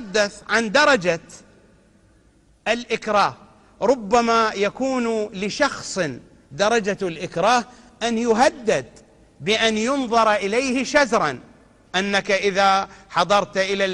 عن درجه الاكراه ربما يكون لشخص درجه الاكراه ان يهدد بان ينظر اليه شزرا انك اذا حضرت الى